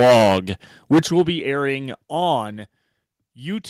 vlog which will be airing on